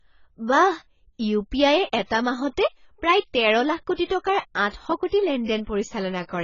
বাহ! U P I য়ে এটা মাহতে প্ৰায় তেৰ লাখ কোটি টকাৰ আঠ শ কোটি লেনদেন পৰিচালনা কৰে।